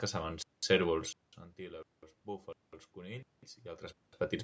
caçaven cérvols, antílops, búfals, conills i altres petits